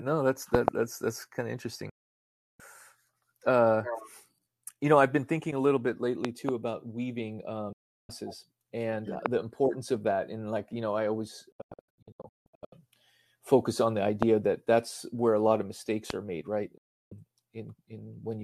no, that's that that's that's kind of interesting. uh, you know, I've been thinking a little bit lately too about weaving um, crosses and the importance of that. And like you know, I always uh, you know. Uh, focus on the idea that that's where a lot of mistakes are made right um, in in when